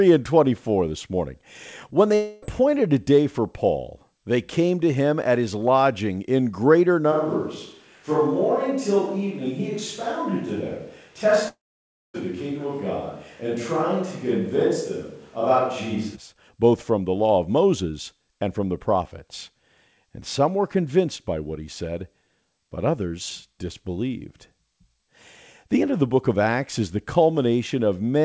and 24 this morning. When they appointed a day for Paul, they came to him at his lodging in greater numbers. From morning till evening, he expounded to them, testifying the kingdom of God and trying to convince them about Jesus, both from the law of Moses and from the prophets and some were convinced by what he said, but others disbelieved. The end of the book of Acts is the culmination of many